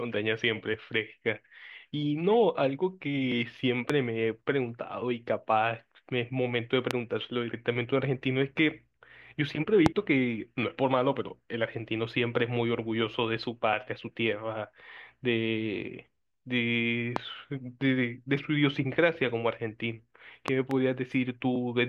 montaña siempre es fresca. Y no, algo que siempre me he preguntado y capaz me es momento de preguntárselo directamente a un argentino es que yo siempre he visto que, no es por malo, pero el argentino siempre es muy orgulloso de su patria, su tierra, de, de, su- de, de su idiosincrasia como argentino. ¿Qué me podrías decir tú desde